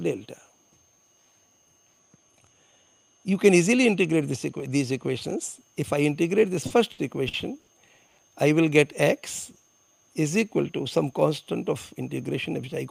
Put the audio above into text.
delta. You can easily integrate equa these equations. If I integrate this first equation, I will get x is equal to some constant of integration which I